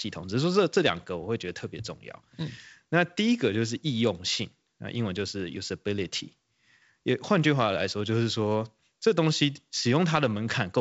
系统，只是说这这两个我会觉得特别重要。嗯，那第一个就是易用性，那英文就是 usability，也换句话来说就是说这东西使用它的门槛够